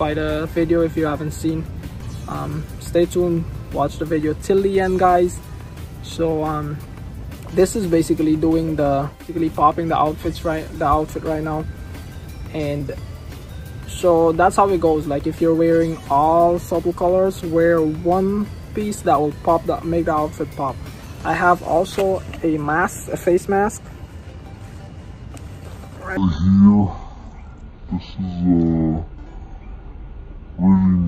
by the video if you haven't seen um, stay tuned watch the video till the end guys so um, this is basically doing the basically popping the outfits right the outfit right now and so that's how it goes like if you're wearing all subtle colors wear one piece that will pop that make the outfit pop i have also a mask a face mask right here this is a really